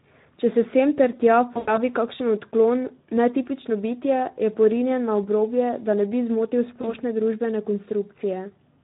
Če se sem ter tja pojavi kakšen odklon, netipično bitje, je porinjen na obrobje, da ne bi zmotil splošne družbene konstrukcije.